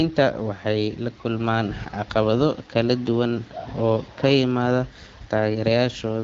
waxay la kulmaan caqabado kala duwan oo ka yimaada taageerayaashooda,